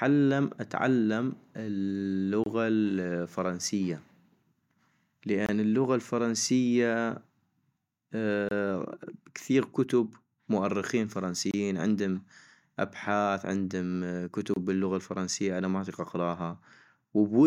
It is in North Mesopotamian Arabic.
اتحلم-اتعلم اللغة الفرنسية ، لان اللغة الفرنسية كثيغ كتب مؤرخين فرنسيين عندم أبحاث عندم كتب باللغة الفرنسية أنا ما اطيق اقراها ، وبودي